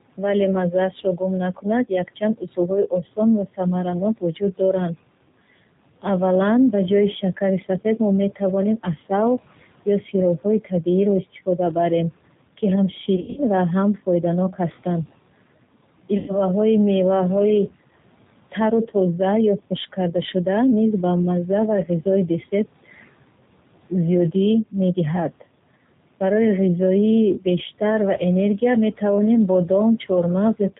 вале маззаашро гум накунад, якчанд усулҳои осон ва самаранок вуҷуд доранд. Аввалан, ба ҷои шакари сафед мо метавонем асал ё сиропҳои табииро истифода барем, ки ҳам ширин ва ҳам фоиданок ҳастанд. Иловаҳои меваҳои тару тоза ё хушккардашуда низ ба мазза ва ғизоии десерт зиёдӣ медиҳад. Барои ғизоии бештар ва энергия, метавонем бодом, чормағз ё